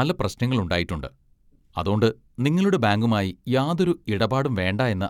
പല പ്രശ്നങ്ങൾ ഉണ്ടായിട്ടുണ്ട്, അതോണ്ട് നിങ്ങളുടെ ബാങ്കുമായി യാതൊരു ഇരുപാടും വേണ്ട എന്ന